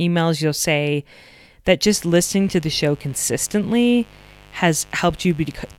emails, you'll say that just listening to the show consistently has helped you be-